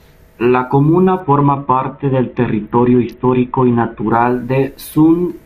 La comuna forma parte del territorio histórico y natural de